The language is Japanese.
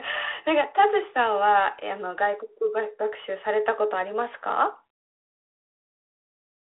なんか、たつしさんは、えあの、外国語学習されたことありますか